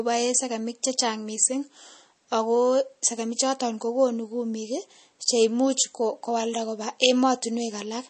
koboen segemik che chang mising ago segemik choton ko konu kumik che imuch koalda koba emotinwek alak